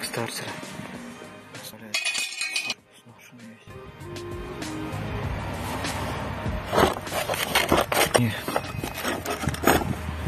Кикстартера лет. Снож, сношенный весь. Кремни,